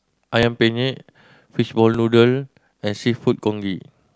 Ayam Penyet fish ball noodle and Seafood Congee